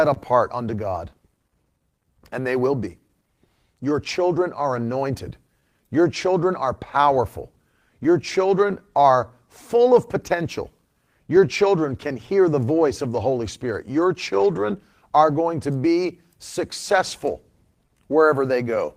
apart unto God. And they will be. Your children are anointed. Your children are powerful. Your children are full of potential. Your children can hear the voice of the Holy Spirit. Your children are going to be successful wherever they go.